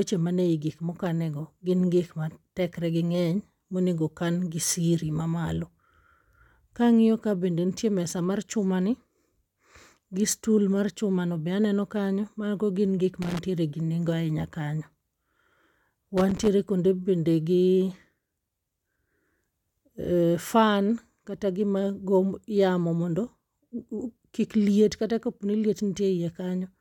weche mane i gik mokane go gin gik ma tekre gi ng'wny monego okan gi siri ma malo. Kang'iyo ka bende ntie mesa mar chuma ni, gi stul mar chuma no be aneno kanyo. Mago gin gik mantiere gi nengo ahinya kanyo. Wantiere kendo bende gi fan, kata gima go yamo mondo kik liet kata kok ni liet nitie eiye kanyo